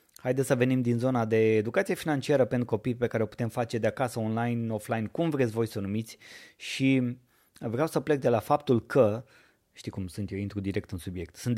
haide să venim din zona de educație financiară pentru copii pe care o putem face de acasă, online, offline, cum vreți voi să o numiți și vreau să plec de la faptul că, știi cum sunt eu, intru direct în subiect, sunt